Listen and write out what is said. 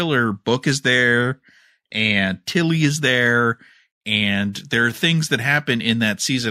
trailer, Book is there and Tilly is there. And there are things that happen in that season